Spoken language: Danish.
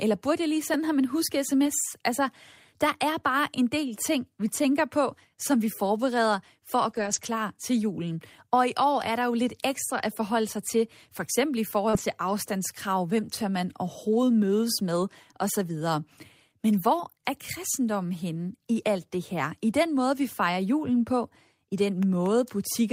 eller burde jeg lige sende ham en husk-sms? Altså, der er bare en del ting, vi tænker på, som vi forbereder for at gøre os klar til julen. Og i år er der jo lidt ekstra at forholde sig til, for eksempel i forhold til afstandskrav, hvem tør man overhovedet mødes med, osv. Men hvor er kristendommen henne i alt det her? I den måde, vi fejrer julen på, i den måde, butikkerne